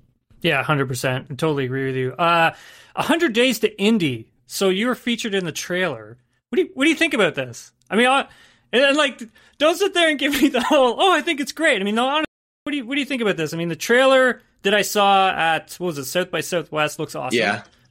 Yeah, 100%. I totally agree with you. Uh, 100 Days to Indy. So you were featured in the trailer. What do you, what do you think about this? I mean, I, uh, and, and, like, don't sit there and give me the whole, oh, I think it's great. I mean, no, honestly, do you, what do you think about this? I mean, the trailer that I saw at, what was it, South by Southwest looks awesome. Yeah.